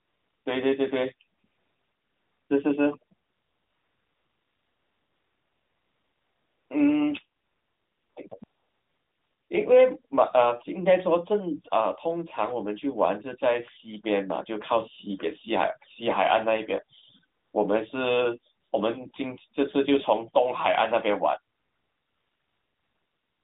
对对对对，是是是。嗯，因为嘛，呃，应该说正啊、呃通常我们去玩是在西边嘛，就靠西边西海西海岸那一边。我们是，我们今这次就从东海岸那边玩，